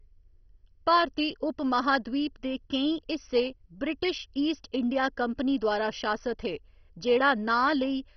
भारती उपमहाद्वीप दे केईं हिस्से ब्रिटिश ईस्ट इंडिया कंपनी द्वारा शासत हे, जेह्‌‌ड़ा नांऽ लेई